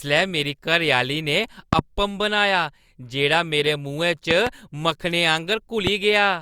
जिसलै मेरी घरैआह्‌ली ने अप्पम बनाया जेह्ड़ा मेरे मुहैं च मक्खनै आंह्गर घुली गेआ।